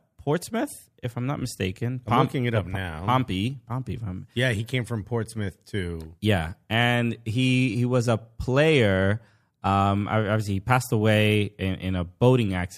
Portsmouth if I'm not mistaken. I'm Pom- looking it up uh, now. Pompey, Pompey. If I'm, Yeah, he came from Portsmouth too. yeah, and he he was a player. Um, obviously, he passed away in, in a boating